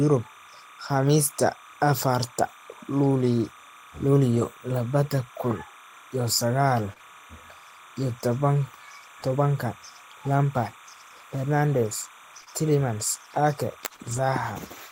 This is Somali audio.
Yurub Khamiista afarta lulyo labada kuun iyo sagal iyo tobanka: Lampard, Fernandes, Tielemans, Ake, Zaha